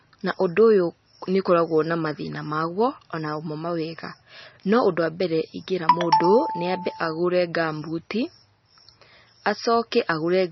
na ũndũ ũyũ nĩũkoragwo na mathĩna maguo onamo mawega. No ũndũ wa mbere ingĩra mũndũ nĩambe agũre gumboot i acoke agũre